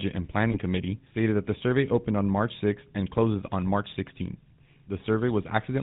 and Planning Committee, stated that the survey opened on March 6th and closes on March 16th. The survey was accidentally